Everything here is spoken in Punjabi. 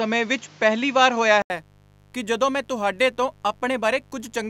ਸਮੇਂ ਵਿੱਚ ਪਹਿਲੀ ਵਾਰ ਹੋਇਆ ਹੈ ਕਿ ਜਦੋਂ ਮੈਂ ਤੁਹਾਡੇ ਤੋਂ ਆਪਣੇ ਬਾਰੇ ਕੁੱਝ ਚੰਗਾ